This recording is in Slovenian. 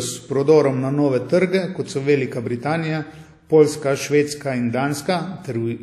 s prodorom na nove trge, kot so Velika Britanija, Poljska, Švedska in Danska ter v